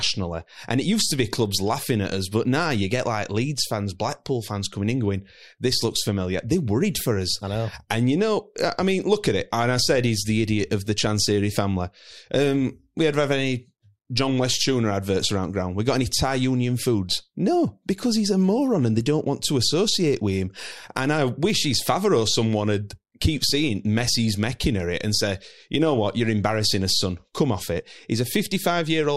nationally. And it used to be clubs laughing at us, but now you get like Leeds fans, Blackpool fans coming in going, this looks familiar. they worried for us. I know. And you know, I mean, look at it. And I said he's the idiot of the Chansiri family. Um, we had have any John West Tuna adverts around ground. We got any Thai Union Foods? No, because he's a moron and they don't want to associate with him. And I wish his father or someone had keep seeing Messi's mecking at it and say, you know what, you're embarrassing us, son. Come off it. He's a 55 year old